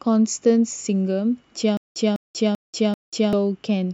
Constance Singam Chiam Zhou Can